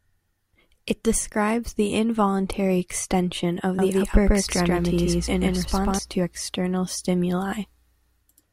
It describes the involuntary extension of the upper extremities in response to external stimuli.